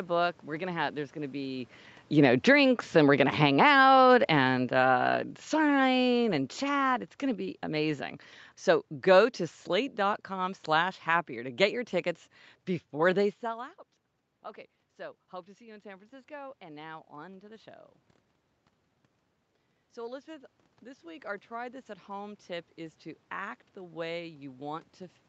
a book. We're going to have, there's going to be, you know, drinks and we're going to hang out and uh, sign and chat. It's going to be amazing. So go to slate.com slash happier to get your tickets before they sell out. Okay, so hope to see you in San Francisco. And now on to the show. So, Elizabeth, this week our try this at home tip is to act the way you want to feel.